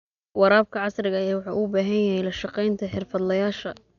Waraabka casriga ahi waxa uu u baahan yahay la shaqaynta xirfadlayaasha.